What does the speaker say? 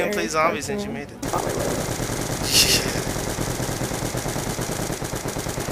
even played zombies since she made it. Probably Yeah.